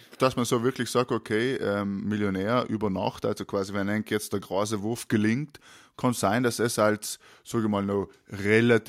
dass man so wirklich sagt, okay, ähm, Millionär über Nacht, also quasi, wenn denk, jetzt der große Wurf gelingt, kann es sein, dass es als, sage ich mal, noch relativ